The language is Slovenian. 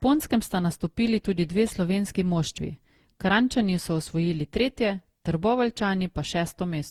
Japonskem sta nastopili tudi dve slovenski moštvi, Kranjčani so osvojili tretje, Trboveljčani pa šesto